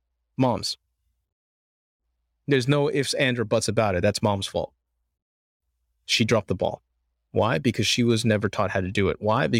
Mom's. There's no ifs, ands, or buts about it. That's mom's fault. She dropped the ball. Why? Because she was never taught how to do it. Why?